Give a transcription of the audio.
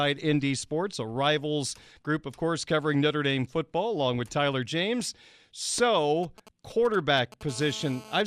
ND Sports, a rivals group, of course, covering Notre Dame football, along with Tyler James. So, quarterback position. I've